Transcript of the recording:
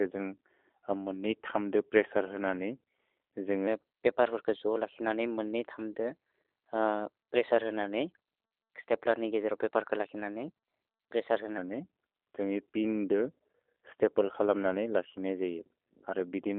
क जन्ग् मन्ने थम्द प्रेसर् हुनने। जन्ग्नि पेपर् फर्के जो लकिन नने, मन्ने थम्द प्रेसर् हुनने। स्तेप्लर्नि गेजरो पेपर्को लकिन नने, प्रेसर् हुनने। जन्ग्नि पिन् दे स्तेपल् खलम् नने लकिन जये। अर बिदिन